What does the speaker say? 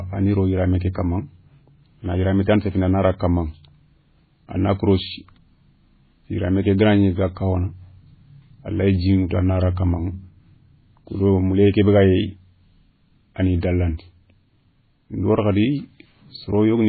a ni ro yiramé ké kamma na yiramé tana séfindi a na ra kamma. A na korossi, yiramé bé ganagni ga kawana a lay djin ghoutou a na ra kamaηa koudo mouléyé kébé gayéyi ani dalandi. wo do wori khadi soro yogoni